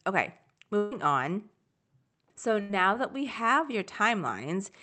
Okay, moving on. So now that we have your timelines,